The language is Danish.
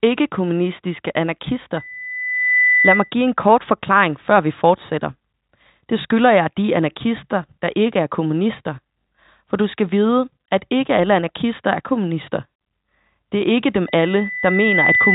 Ikke-kommunistiske anarkister. Lad mig give en kort forklaring, før vi fortsætter. Det skylder jeg de anarkister, der ikke er kommunister. For du skal vide, at ikke alle anarkister er kommunister. Det er ikke dem alle, der mener, at